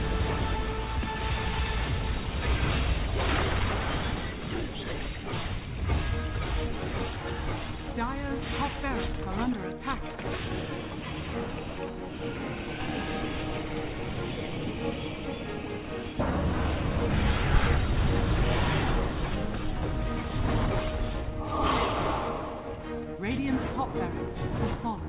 attack. Radiant's top barracks has fallen.